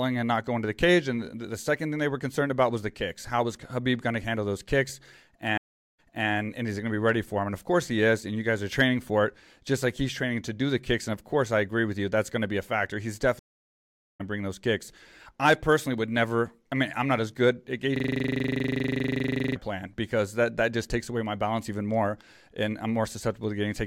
and not going to the cage, and the, the second thing they were concerned about was the kicks. How was Khabib going to handle those kicks? and and he's going to be ready for him. And of course he is. And you guys are training for it, just like he's training to do the kicks. And of course I agree with you. That's going to be a factor. He's definitely and bring those kicks. I personally would never. I mean, I'm not as good at Gaethje plan because that that just takes away my balance even more, and I'm more susceptible to getting taken